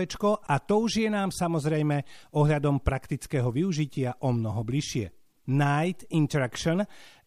a to už je nám samozrejme ohľadom praktického využitia o mnoho bližšie. Night Interaction